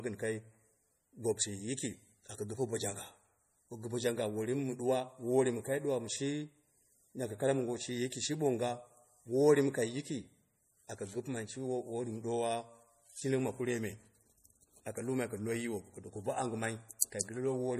gɨn kai bo shi yiki aka gɨpe bo jangga bo gɨpe jangga worin mɨ suwa, wori mi ako kala mongo shi yiki shi mongo, wori mɨ kai yiki aka gɨpɨmai shimi wori mɨ ɗuwa jiling ma kurei me, aka lumai ka loi yiwo, bo ka doko bo an gɨmai, kai gire lowo wori